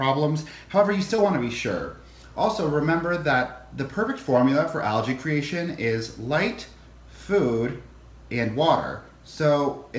problems. However, you still want to be sure. Also, remember that the perfect formula for algae creation is light, food, and water. So it